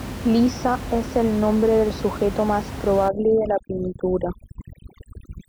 Lisa es el nombre del sujeto más probable de la pintura.